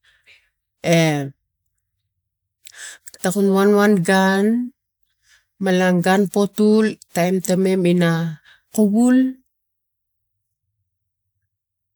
e takun wanwan gun malang gun patul taim tamem ina kuval